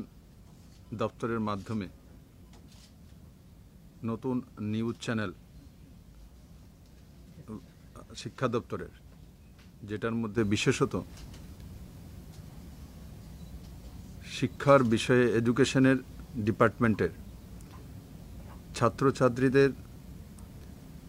দপ্তরের মাধ্যমে নতুন নিউজ চ্যানেল শিক্ষা দপ্তরের যেটার মধ্যে বিশেষত শিক্ষার বিষয়ে এডুকেশনের ডিপার্টমেন্টের ছাত্রছাত্রীদের